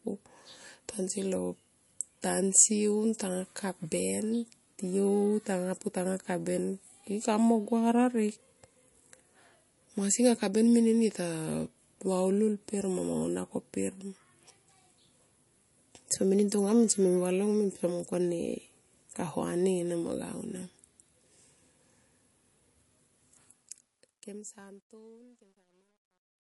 tansi un tanga kaben tiou tanga putanga kaben ikamo gua rerak masi nga kaben min a tavaholhol per ma mo aunia ko per ma. Tso minintonga tso mining valong tso mungkon kahua ning ena gavaholhol. Kemsa to un kensa mil tamba